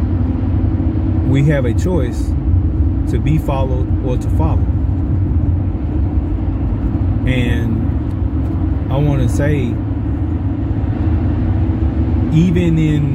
We have a choice to be followed or to follow. And I want to say, even